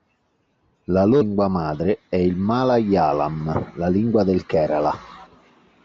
La loro lingua madre è il Malayalam, la lingua del Kerala.